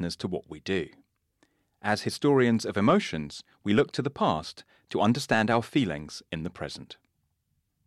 to what we do. As historians of emotions, we look to the past to understand our feelings in the present.